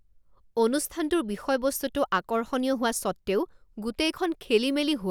অনুষ্ঠানটোৰ বিষয়বস্তুটো আকৰ্ষণীয় হোৱা স্বত্ত্বেও গোটেইখন খেলিমেলি